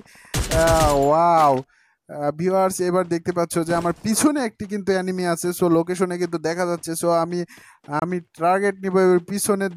wow viewers এবার দেখতে পাচ্ছ যে আমার পিছনে একটি কিন্তু অ্যানিমি আছে সো লোকেশনে কিন্তু দেখা যাচ্ছে সো আমি আমি টার্গেট নিব পিছনের